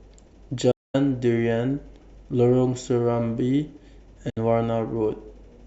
Jalan Durian Lorong Serambi and Warna Road